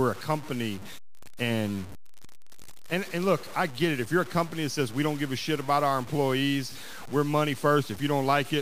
we're a company and and and look, I get it. If you're a company that says we don't give a shit about our employees, we're money first. If you don't like it,